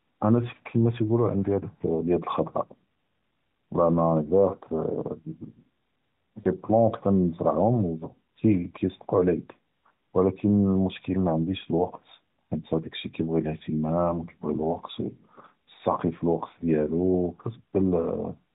אני כיקולו ענדי ד’יק דיאל אלחבקה, זעמה דיפלונט כנזרעום וכיסדקו על ידי, וולקין אלמשכ’ל מאענדיש אלווַקְת חית ד’אק שיי כיבג’י אלאהת’מאם וכיבג’י אלווַקְת ו ח’סכ תע’טילו אלווַקְת דיאלו ו קטדי